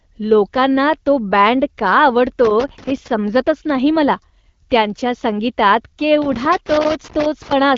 लोकांना तो बँड का आवडतो हे समजतच नाही मला. त्यांच्या संगीतात केवढा तोचतोचपणा